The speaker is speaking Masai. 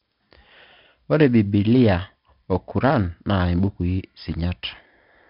Ore Biblia o Kuran naa imbukui sinyat